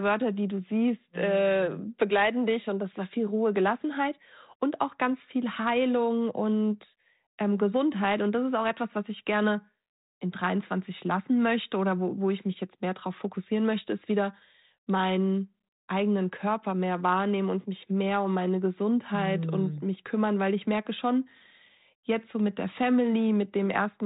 Wörter, die du siehst, mhm. äh, begleiten dich und das war viel Ruhe, Gelassenheit und auch ganz viel Heilung und ähm, Gesundheit. Und das ist auch etwas, was ich gerne in 23 lassen möchte oder wo, wo ich mich jetzt mehr darauf fokussieren möchte, ist wieder meinen eigenen Körper mehr wahrnehmen und mich mehr um meine Gesundheit mhm. und mich kümmern, weil ich merke schon, jetzt so mit der Family, mit dem ersten